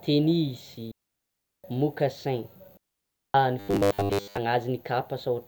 tennis, mocassin, ny fomba fampiasa azy ny kapa asa ohatra